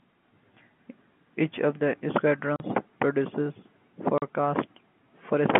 Each of the squadrons produces forecasts for a